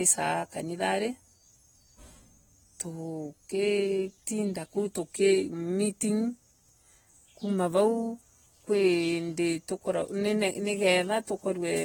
thiisaga kanithari tugitinda kuo meeting. kuma vau kwi indi nigetha Tukorwe